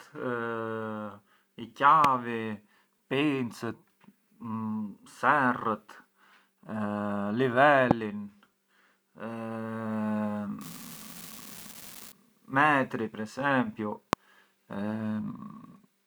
i chiavi, pincët, serrët, livelin, metri per esempiu,